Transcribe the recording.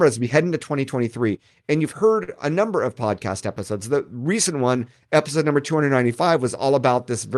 as we head into 2023, and you've heard a number of podcast episodes. The recent one, episode number 295, was all about this